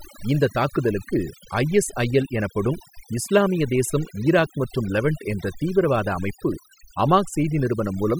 இந்த தாக்குதலுக்கு ஐஎஸ்ஐஎல் எனப்படும் இஸ்லாமிய தேசம் ஈராக் மற்றும் லெவன்ட் என்ற தீவிரவாத அமைப்பு அமாக் செய்தி நிறுவனம் மூலம்